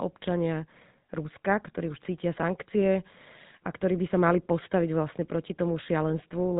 občania Ruska, ktorí už cítia sankcie a ktorí by sa mali postaviť vlastne proti tomu šialenstvu,